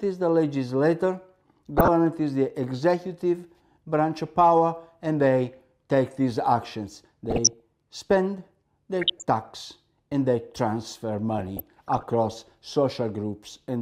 is the legislator, government is the executive branch of power, and they take these actions. They spend, they tax, and they transfer money across social groups and